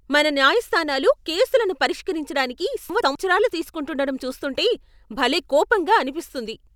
మన న్యాయస్థానాలు కేసులను పరిష్కరించడానికి సంవత్సరాలు తీస్కుంటుండటం చూస్తుంటే భలే కోపంగా అనిపిస్తుంది.